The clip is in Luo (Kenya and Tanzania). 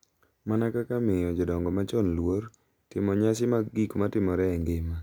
Mana kaka miyo jodongo machon luor, timo nyasi mag gik matimore e ngima,